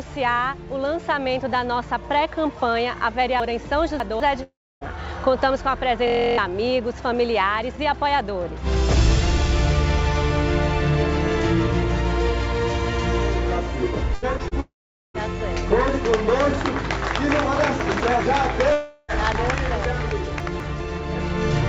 anunciar o lançamento da nossa pré-campanha a vereadora em São José de Contamos com a presença amigos, familiares e apoiadores. Conte dar certo. Conte conosco que não vai dar certo. Já deu Já deu certo.